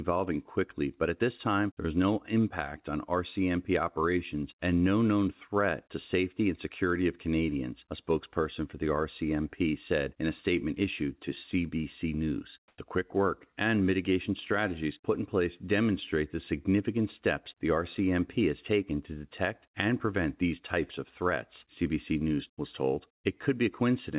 evolving quickly, but at this time, there is no impact on RCMP operations and no known threat to safety and security of Canadians, a spokesperson for the RCMP said in a statement issued to CBC News. The quick work and mitigation strategies put in place demonstrate the significant steps the RCMP has taken to detect and prevent these types of threats, CBC News was told. It could be a coincidence,